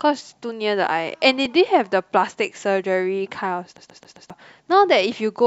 cause too near the eye and they didn't have the plastic surgery kind of stuff now that if you